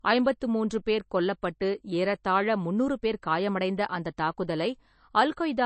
ஐம்பத்தி மூன்று பேர் கொல்லப்பட்டு ஏறத்தாழ முந்நூறு பேர் காயமடைந்த அந்தத் தாக்குதலை அல்-கொய்தாவே